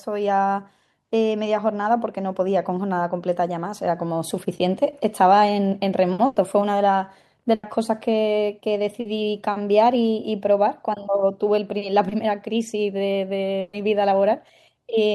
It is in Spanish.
estoy a eh, media jornada porque no podía con jornada completa ya más, era como suficiente. Estaba en, en remoto, fue una de, las de las cosas que, que decidí cambiar y, y probar cuando tuve el pri- la primera crisis de, de mi vida laboral. Eh,